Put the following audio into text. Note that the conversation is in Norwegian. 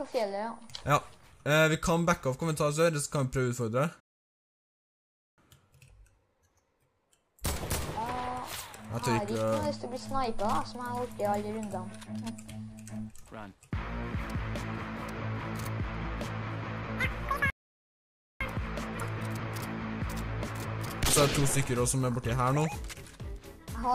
på fjellet, ja. Ja. Eh, vi kan back off kommentarer, eller så kan vi prøve å utfordre. Ah, jeg tør ikke... Her gikk det du blir sniper, da, som jeg har gjort i alle rundene. Run. Så er det to stykker også som er borti her nå. Jeg har